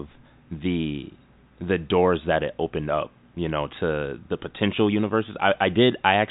the the doors that it opened up, you know, to the potential universes. I, I did I